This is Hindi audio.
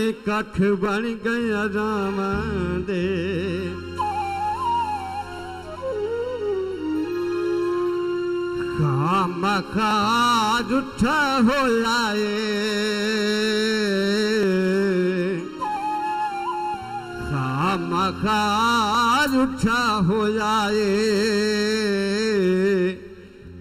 कख बन गया राम दे खाम खा जुठा ह मां ख़ासि ए